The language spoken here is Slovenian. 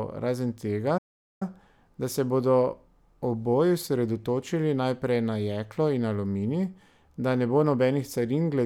razen tega, da se bodo oboji osredotočili najprej na jeklo in aluminij, da ne bo nobenih carin